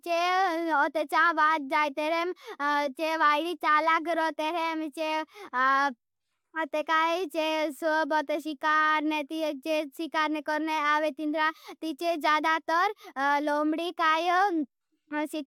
वना पूतं हे। अते चा बाद जायते हैं। वाईडी चाला गरोते हैं। शिकारने करने आवे तिंद्रा तीछे जदा तर लोमडी